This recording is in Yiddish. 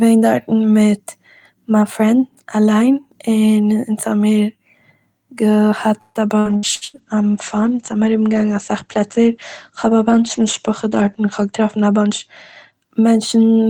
געווען דארטן מיט מיין פרענד אליין, און אונז האבן מיר געהאט א באנטש אוו פאן, און זענען ארומגעגאנגען אסאך פלעצער, איך האב א באנטש משפחה דארטן, איך האב געטראפן א באנטש מענטשן,